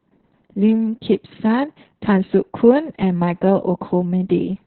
Lim Kim San Tan Soo Khoon and Michael Olcomendy